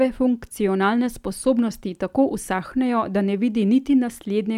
funkcionalne sposobnosti tako usahnejo, da ne vidi niti naslednjega